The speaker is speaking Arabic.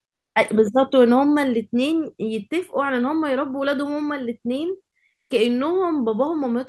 بالظبط وان هما الاتنين يتفقوا على ان هما يربوا ولادهم هما الاتنين كأنهم باباهم ومامتهم